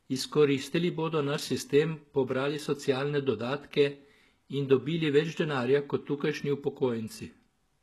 Izkoristili bodo naš sistem, pobrali socialne dodatke in dobili več denarja kot tukajšnji upokojenci!